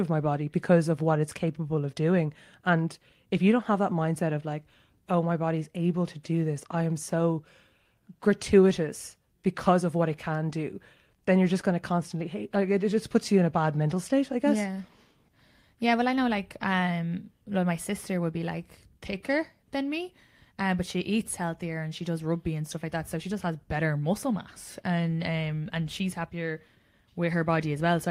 of my body because of what it's capable of doing. And if you don't have that mindset of like, oh, my body's able to do this, I am so gratuitous because of what it can do, then you're just going to constantly hate. Like, it just puts you in a bad mental state, I guess. Yeah, well, I know like um, well, my sister would be like thicker than me, uh, but she eats healthier and she does rugby and stuff like that. So she just has better muscle mass, and um, and she's happier with her body as well. So